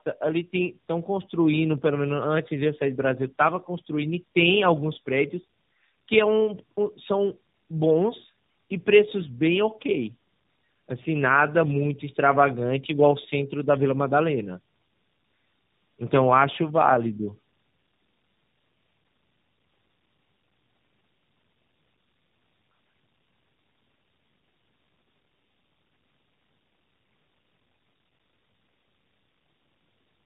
ali estão construindo, pelo menos antes de eu sair do Brasil, estava construindo e tem alguns prédios que é um, um, são bons e preços bem ok. Assim, nada muito extravagante, igual o centro da Vila Madalena. Então, eu acho válido.